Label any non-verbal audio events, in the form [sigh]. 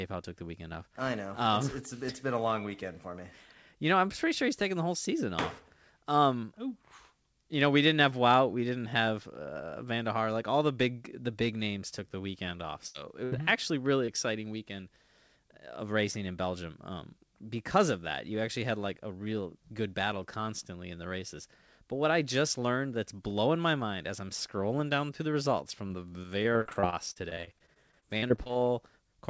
Pow took the weekend off. I know um, it's, it's it's been a long weekend for me. [laughs] You know, I'm pretty sure he's taking the whole season off. Um, Ooh you know, we didn't have Wow, we didn't have uh, Vandahar. Like all the big the big names took the weekend off, so it was mm-hmm. actually really exciting weekend uh, of racing in Belgium. Um, because of that, you actually had like a real good battle constantly in the races. But what I just learned that's blowing my mind as I'm scrolling down through the results from the Vare Cross today, Vanderpool,